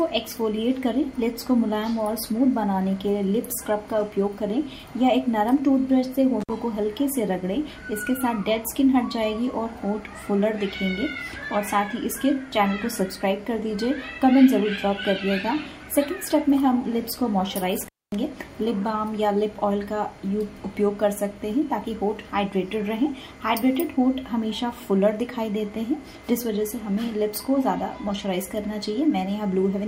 को एक्सफोलिएट करें लिप्स को मुलायम और स्मूथ बनाने के लिए लिप स्क्रब का उपयोग करें या एक नरम टूथब्रश से होठों को हल्के से रगड़ें इसके साथ डेड स्किन हट जाएगी और होठ फुलर दिखेंगे और साथ ही इसके चैनल को सब्सक्राइब कर दीजिए कमेंट ज़रूर ड्रॉप करिएगा सेकेंड स्टेप में हम लिप्स को मॉइस्चराइज करेंगे लिप बाम या लिप ऑयल का यू उपयोग कर सकते हैं ताकि होट हाइड्रेटेड रहें हाइड्रेटेड होट हमेशा फुलर दिखाई देते हैं जिस वजह से हमें लिप्स को ज़्यादा मॉइस्चराइज करना चाहिए मैंने यहाँ ब्लू हेवन